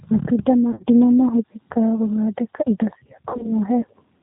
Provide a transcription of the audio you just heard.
Matunda ma ndimũ mahũthĩka gũthondeka indo cia kũnywa hehu